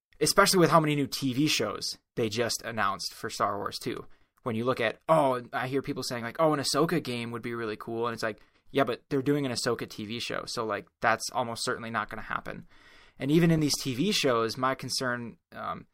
especially with how many new TV shows they just announced for Star Wars too. When you look at, oh, I hear people saying like, oh, an Ahsoka game would be really cool, and it's like yeah, but they're doing an Ahsoka TV show, so like that's almost certainly not going to happen. And even in these TV shows, my concern um,